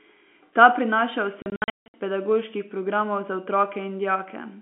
Ta prinaša osemnajst pedagoških programov za otroke in dijake.